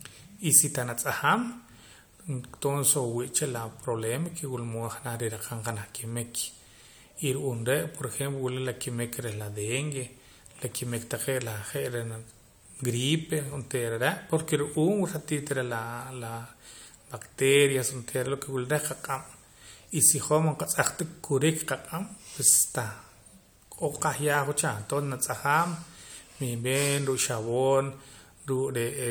y si tah natz'ajam toonses n'oo nwii'cha la problema ke wila mood ke janaj riraqam qa janaj kimik y ru'uum re' por ejemplo wila la kimik reh la dengue la kimik taqee' je' la gripe onteera are' porque ru'uum wila ratito reh laa la bacterias onteera lo ke wila reh qaq'ab' y si hoj man qatz'aj ta kiruk qaq'ab' pues tah o qahyaajwa cha entonces natz'ajam bien bien ruu' xawoon ruu' re'ee